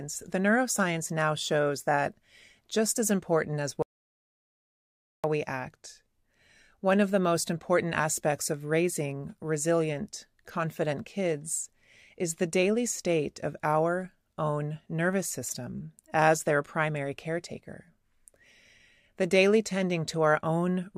the neuroscience now shows that just as important as we act, one of the most important aspects of raising resilient, confident kids is the daily state of our own nervous system as their primary caretaker. The daily tending to our own